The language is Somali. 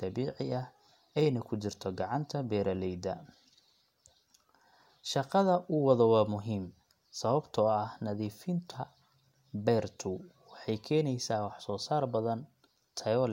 dabiici ah, ayna ku jirto gacanta beeraleyda. Shaqada uu wado waa muhiim, sababtoo ah nadiifinta beertu waxay keenaysaa wax-soosaar badan, tayo